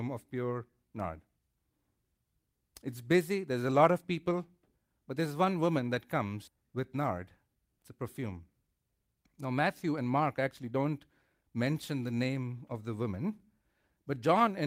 of pure nard. It's busy, there's a lot of people, but there's one woman that comes with nard. It's a perfume. Now, Matthew and Mark actually don't mention the name of the woman, but John in